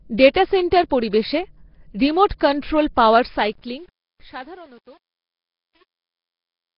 data centre পরিবেশে, remote control power cycling সাধারণত TCP